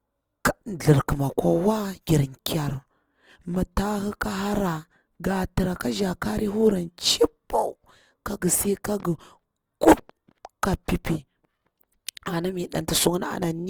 ka thlirkima kwa wa gir ker, mi tahu ka hara nga tira ka zha karir huruni tchippu, ka misi ka ngi kum kagipipi ana mi ndanti sughini ana